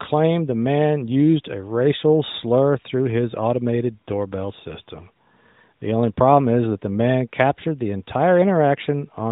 claimed the man used a racial slur through his automated doorbell system. The only problem is that the man captured the entire interaction on